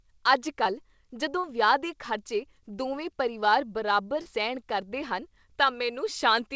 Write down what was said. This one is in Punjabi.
ਅੱਜ ਕੱਲ੍ਹ ਜਦੋਂ ਵਿਆਹ ਦੇ ਖ਼ਰਚੇ ਦੋਵੇਂ ਪਰਿਵਾਰ ਬਰਾਬਰ ਸਹਿਣ ਕਰਦੇ ਹਨ ਤਾਂ ਮੈਨੂੰ ਸ਼ਾਂਤੀ